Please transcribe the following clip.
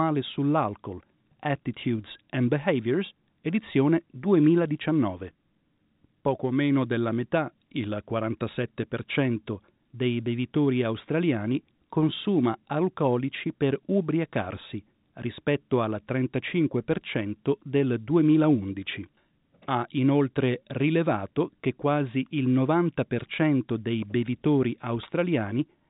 sull'alcol Attitudes and Behaviors, edizione 2019. Poco meno della metà, il 47%, dei bevitori australiani consuma alcolici per ubriacarsi, rispetto al 35% del 2011. Ha inoltre rilevato che quasi il 90% dei bevitori australiani